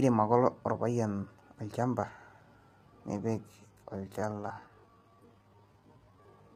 irem ake olpayian olchampa, nipik olchala,